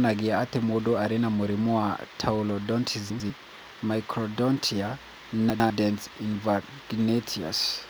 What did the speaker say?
monanagia atĩ mũndũ arĩ na mũrimũ wa Taurodontism, microdontia, na dens invaginatus?